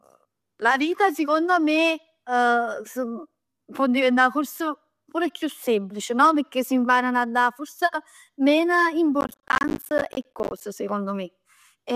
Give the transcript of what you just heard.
vita sicond me s' pò diventà fors pur chiù semplice no? Pecchè si imparano 'a da meno importanz 'e cos sicond me.